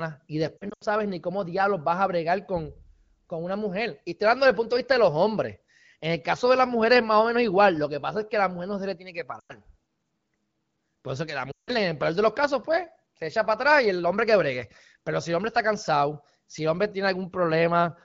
y después no sabes ni cómo diablos vas a bregar con con una mujer. Y estoy hablando desde el punto de vista de los hombres. En el caso de las mujeres es más o menos igual. Lo que pasa es que la mujer no se le tiene que parar. Por eso que la mujer, en el peor de los casos, pues, se echa para atrás y el hombre que bregue. Pero si el hombre está cansado, si el hombre tiene algún problema